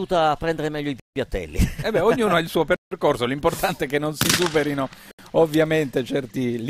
aiuta a prendere meglio i piattelli. Eh beh, ognuno ha il suo percorso, l'importante è che non si superino ovviamente certi